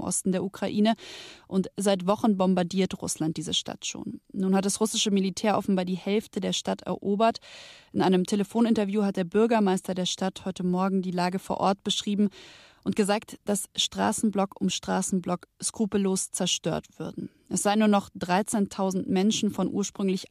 Osten der Ukraine. Und seit Wochen bombardiert Russland diese Stadt schon. Nun hat das russische Militär offenbar die Hälfte der Stadt erobert. In einem Telefoninterview hat der Bürgermeister der Stadt heute Morgen die Lage vor Ort beschrieben und gesagt, dass Straßenblock um Straßenblock skrupellos zerstört würden. Es seien nur noch 13.000 Menschen von ursprünglich